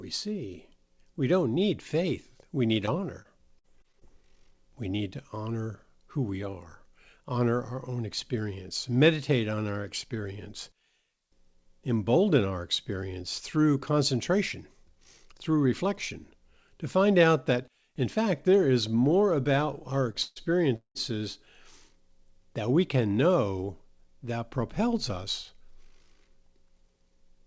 we see. We don't need faith, we need honor. We need to honor who we are, honor our own experience, meditate on our experience, embolden our experience through concentration, through reflection, to find out that, in fact, there is more about our experiences that we can know that propels us